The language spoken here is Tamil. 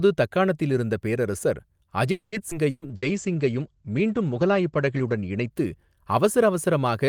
தக்காணத்தில் இருந்த பேரரசர், அஜித் சிங்கையும் ஜெய் சிங்கையும் மீண்டும் முகலாயப் படைகளுடன் இணைத்து அவசர அவசரமாக